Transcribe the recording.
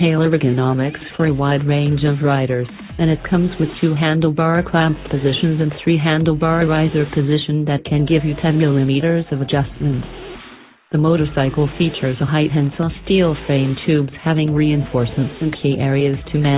tailor ergonomics for a wide range of riders, and it comes with two handlebar clamp positions and three handlebar riser position that can give you 10 mm of adjustments. The motorcycle features a high tensile steel frame tubes having reinforcements in key areas to